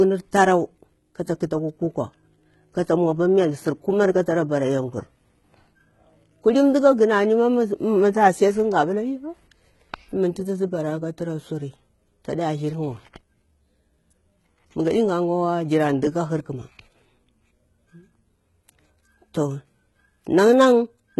una a tar kata mau mile kuma kata ra bara yankur, kulini mdaka ganarni ma mah tasi asi'ya ga pila yu mutasi barari katura suri mu gaɗi gah ghawa jira ɗikka, nan nan